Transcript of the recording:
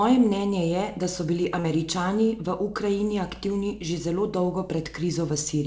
Moje mnenje je, da so bili Američani v Ukrajini aktivni že zelo dolgo pred krizo v